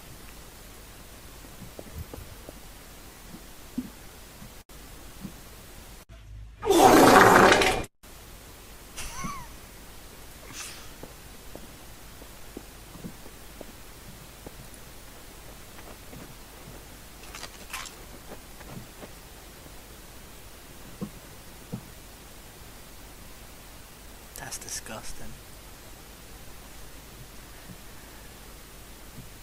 disgusting.